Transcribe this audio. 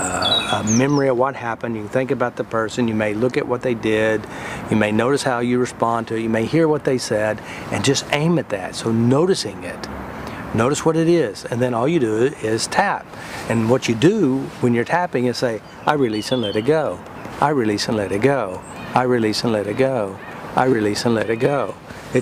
uh, a memory of what happened. You can think about the person. You may look at what they did. You may notice how you respond to it. You may hear what they said and just aim at that. So noticing it. Notice what it is. And then all you do is tap. And what you do when you're tapping is say, I release and let it go. I release and let it go. I release and let it go. I release and let it go. It's